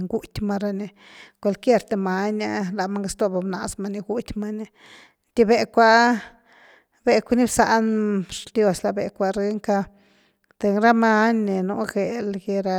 guti’ma rany cualquier ty maany la ma gaztoo’ va b>nazmany gutymaan y enty beku’ah, beku’ ni bzan dios la beku’ah rynka, ty ra maany ni nu gëelgy ra